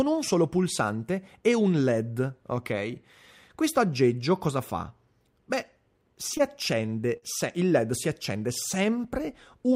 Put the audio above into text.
un solo pulsante e un LED, ok? Questo aggeggio cosa fa? Beh, si accende, se, il LED si accende sempre un